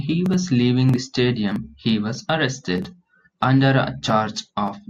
he was leaving the stadium he was arrested, under a charge of